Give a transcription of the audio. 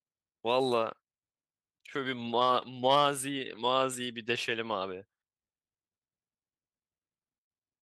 Valla şöyle bir ma- mazi, maziyi bir deşelim abi.